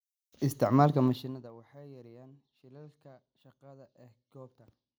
Isticmaalka mashiinada waxay yareeyaan shilalka shaqada ee goobta.